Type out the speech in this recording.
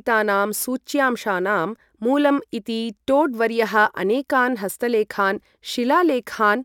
सङ्कलितानां सूच्यंशानां मूलम् इति टोड् वर्यः अनेकान् हस्तलेखान्, शिलालेखान्,